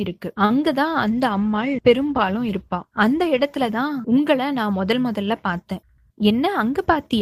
இருக்கு அங்கதான் அந்த அம்மாள் பெரும்பாலும் இருப்பா அந்த இடத்துலதான் உங்களை நான் முதல் முதல்ல பார்த்தேன் என்ன அங்க பாத்தியா